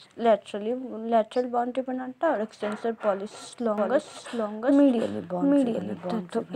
laterally lateral boundary बनाता है और extensor pollicis longest medially boundary बनाता है तो